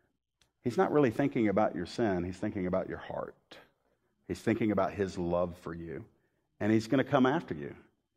he's not really thinking about your sin, he's thinking about your heart. He's thinking about his love for you, and he's going to come after you.